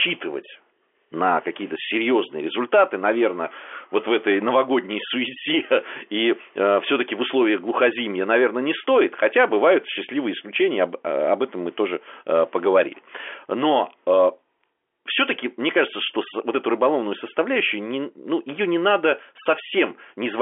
рассчитывать на какие-то серьезные результаты, наверное, вот в этой новогодней суете и э, все-таки в условиях глухозимья, наверное, не стоит, хотя бывают счастливые исключения, об, э, об этом мы тоже э, поговорили. Но э, все-таки мне кажется, что вот эту рыболовную составляющую, не, ну, ее не надо совсем не